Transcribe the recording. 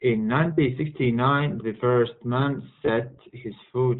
In nineteen-sixty-nine the first man set his foot